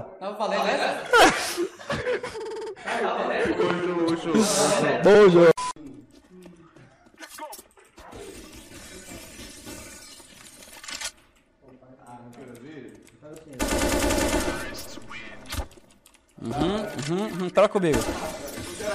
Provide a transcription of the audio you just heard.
Tava valendo, né? Bom jogo. uhum, uhum, Fala comigo.